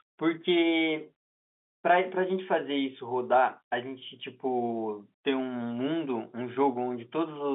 porque pra, pra gente fazer isso rodar, a gente, tipo, ter um mundo, um jogo onde todos os